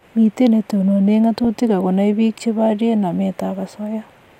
Mito netonone ngatutik akonai piik che borie namet ab asoya